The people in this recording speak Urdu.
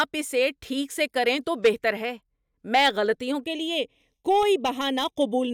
آپ اسے ٹھیک سے کریں تو بہتر ہے۔ میں غلطیوں کے لیے کوئی بہانہ قبول